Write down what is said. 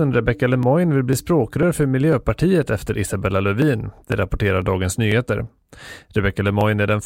Rebecka Le Moine vill bli språkrör för Miljöpartiet efter Isabella Lövin. Det rapporterar Dagens Nyheter. Rebecka Le Moine är den